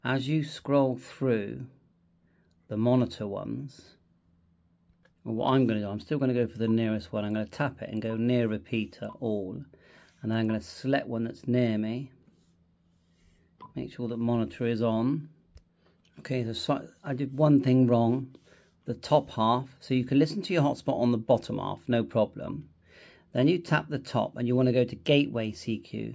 as you scroll through the monitor ones. And what I'm going to do, I'm still going to go for the nearest one. I'm going to tap it and go near repeater all. And then I'm going to select one that's near me. Make sure that monitor is on. Okay, so I did one thing wrong. The top half. So you can listen to your hotspot on the bottom half, no problem. Then you tap the top and you want to go to gateway CQ.